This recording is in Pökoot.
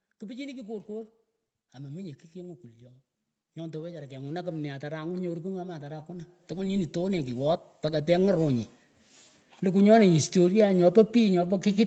kihpichinih kihkorkor amaminyeh kikehnguh kwulyoh nyotohooh wechara kengunah kimneeh atarah akungush nypruh kigh nyoh mih atarah akunah tkwul nyinih toaneh kihwot pakah tengurunyih lukuh nyonih historiah nyopeh pich nyopoh kikitah